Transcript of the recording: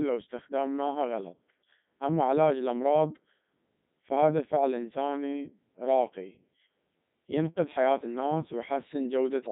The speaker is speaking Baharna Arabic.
لو استخدمتها غلط. أما علاج الأمراض، فهذا فعل إنساني راقي، ينقذ حياة الناس ويحسن جودة